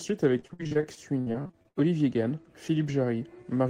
ensuite avec Louis-Jacques Suignard, Olivier Gann, Philippe Jarry, Marie